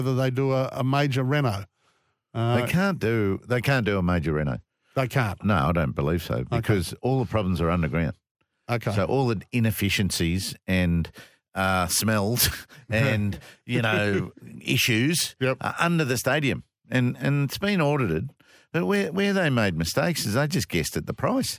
whether they do a, a major reno. Uh, they can't do they can't do a major reno. They can't. No, I don't believe so because okay. all the problems are underground. Okay. So all the inefficiencies and uh, smells and you know issues yep. uh, under the stadium, and and it's been audited. But where where they made mistakes is they just guessed at the price.